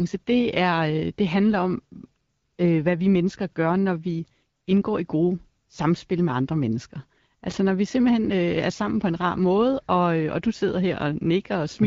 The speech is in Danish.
det, er, øh, det handler om, øh, hvad vi mennesker gør, når vi indgår i gode samspil med andre mennesker. Altså når vi simpelthen øh, er sammen på en rar måde, og, øh, og du sidder her og nikker og smiler